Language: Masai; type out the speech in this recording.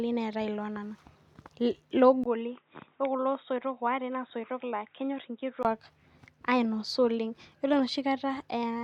neetae lonana loogoli. Iyiolo kulo soitok ware naa isoitok laa kenyor inkituak ainosa Oleng'. Iyiolo enoshi kataa